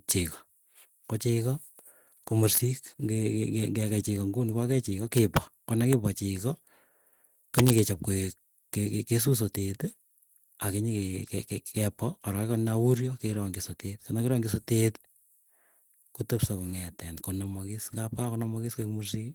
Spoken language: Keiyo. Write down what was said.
chego, kochego ko mursik ngekei chego nguni kokakikei chego kipoo. Konakipo chegoo konyekechap koe, kesut soteti akinyekee ke ke kepoo korok ko neuryo keronji sotet. Konakiranji sotet kotepso kong'etin konamakis, ngap kakonamakis koek mursik